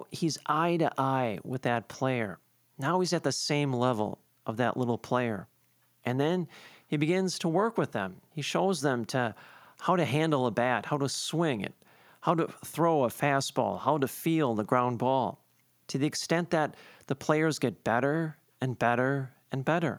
he's eye to eye with that player. Now he's at the same level of that little player. And then he begins to work with them. He shows them to how to handle a bat, how to swing it, how to throw a fastball, how to feel the ground ball to the extent that the players get better and better and better.